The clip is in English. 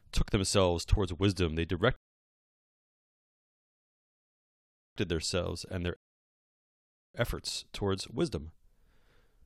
took themselves towards wisdom. They directed themselves and their efforts towards wisdom.